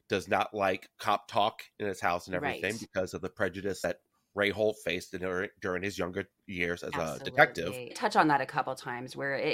does not like cop talk in his house and everything right. because of the prejudice that Ray Holt faced in, during his younger years as Absolutely. a detective. touch on that a couple times where it